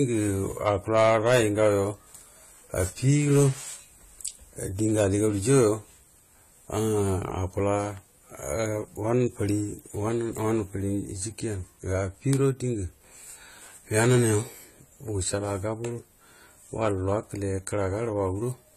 digə akula rayi ngan yo affido dingə aligaaru jango akula wan fatri wan fatri cikiyan ga affide dingə yanana ngə ushala gabuwa wal wakə. Te kəraga du waado